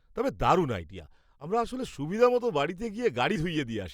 তবে দারুণ আইডিয়া! আমরা আসলে সুবিধা মতন বাড়িতে গিয়ে গাড়ি ধুইয়ে দিয়ে